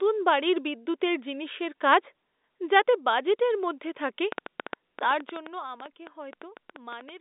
বাড়ির বিদ্যুতের জিনিসের কাজ যাতে বাজেটের মধ্যে থাকে তার জন্য আমাকে হয়তো মানের